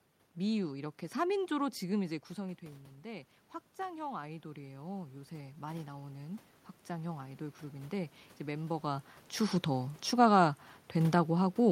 미유 이렇게 3인조로 지금 이제 구성이 돼 있는데 확장형 아이돌이에요. 요새 많이 나오는 확장형 아이돌 그룹인데 이제 멤버가 추후 더 추가가 된다고 하고